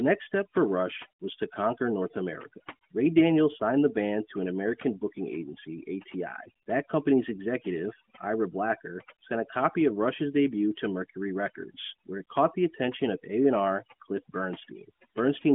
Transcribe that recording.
next step for Rush was to conquer North America. Ray Daniels signed the band to an American booking agency, ATI. That company's executive, Ira Blacker, sent a copy of Rush's debut to Mercury Records, where it caught the attention of A&R Cliff Bernstein. Bernstein